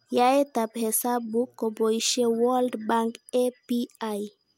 Yaetab hesabuk koboishe World Bank API